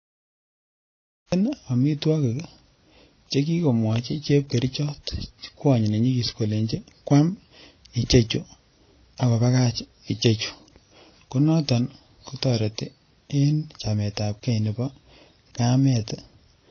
omitwogik chegikomwochi chepkerichot kwoony nenyigiis kolenchi kwaam ichechu ak kobagaach ichechu, konoton kotoreti en chameet ab kee nebo kameet